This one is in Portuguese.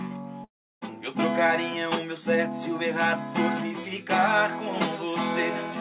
faria o meu certo se o errado fosse ficar com você. Te